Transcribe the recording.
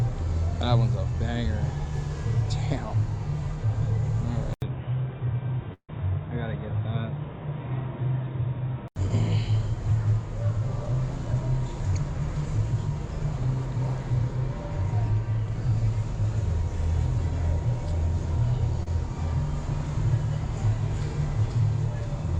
That one's a banger. Damn. Alright. I gotta get that.